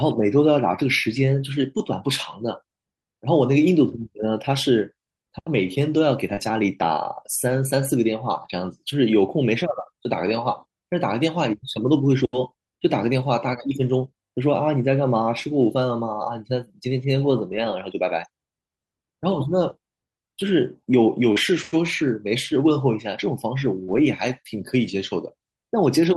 后每周都要打，这个时间就是不短不长的。然后我那个印度同学呢，他是他每天都要给他家里打三三四个电话，这样子，就是有空没事儿了就打个电话，但是打个电话也什么都不会说，就打个电话大概一分钟，就说啊你在干嘛，吃过午饭了吗？啊你现在今天今天过得怎么样？然后就拜拜。然后我觉得就是有有事说事，没事问候一下，这种方式我也还挺可以接受的。但我接受